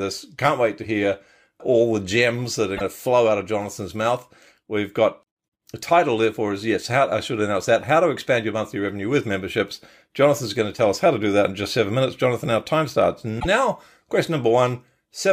this. Can't wait to hear all the gems that are to flow out of Jonathan's mouth. We've got the title, therefore, is yes, how, I should announce that how to expand your monthly revenue with memberships. Jonathan's going to tell us how to do that in just seven minutes. Jonathan, our time starts now. Question number one, seven